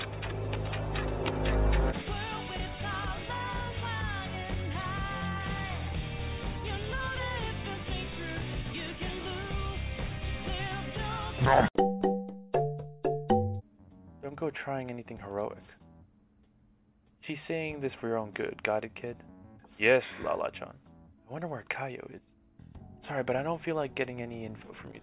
Don't go trying anything heroic. She's saying this for your own good, got it, kid? Yes, Lala-chan. I wonder where Kaio is. Sorry, but I don't feel like getting any info from you